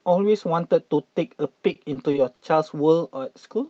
always wanted to take a peek into your child's world at school